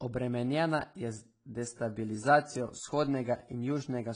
Obremenjena je z destabilizacijo vzhodnega in južnega